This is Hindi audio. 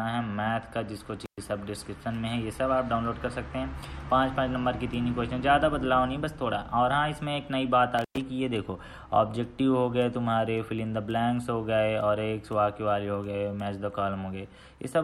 है मैथ का जिसको चाहिए सब डिस्क्रिप्शन में है ये सब आप डाउनलोड कर सकते हैं पाँच पाँच नंबर की तीन ही क्वेश्चन ज़्यादा बदलाव नहीं बस थोड़ा और हाँ इसमें एक नई बात आ कि ये देखो ऑब्जेक्टिव हो गए तुम्हारे फिल इन द ब्लैंक्स हो गए और एक वाक्य वाले हो गए मैच द कॉलम हो गए ये सब